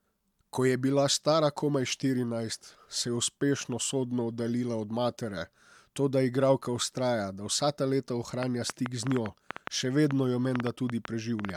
Ko je bila stara komaj štirinajst, se je uspešno sodno oddaljila od matere, toda igralka vztraja, da vsa ta leta ohranja stik z njo, še vedno jo menda tudi preživlja.